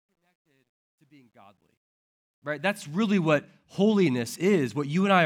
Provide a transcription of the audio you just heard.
connected to being godly, right? That's really what holiness is, what you and I